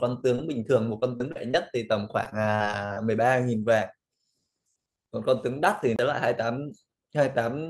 con tướng bình thường một con tướng rẻ nhất thì tầm khoảng à, 13.000 vàng còn con tướng đắt thì sẽ là